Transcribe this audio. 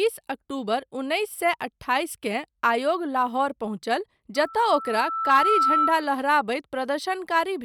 तीस अक्टूबर उन्नैस सए अट्ठाइसकेँ आयोग लाहौर पहुँचल जतय ओकरा कारी झण्डा लहराबैत प्रदर्शनकारी